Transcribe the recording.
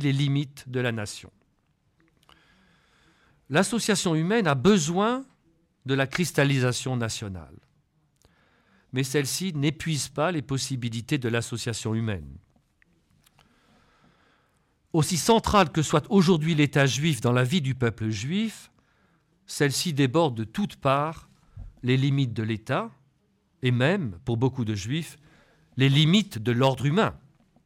les limites de la nation. L'association humaine a besoin de la cristallisation nationale, mais celle-ci n'épuise pas les possibilités de l'association humaine. Aussi centrale que soit aujourd'hui l'État juif dans la vie du peuple juif, celle-ci déborde de toutes parts les limites de l'État, et même, pour beaucoup de juifs, les limites de l'ordre humain.